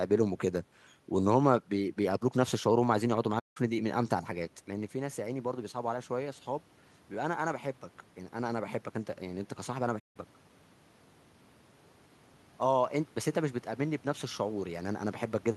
تقابلهم وكده وان هما بي... بيقابلوك نفس الشعور وهم عايزين يقعدوا معاك بشوف ان دي من امتع الحاجات لان في ناس يا عيني برضه بيصعبوا عليها شويه اصحاب بيبقى انا انا بحبك يعني انا انا بحبك انت يعني انت كصاحب انا بحبك اه انت بس انت مش بتقابلني بنفس الشعور يعني انا انا بحبك جدا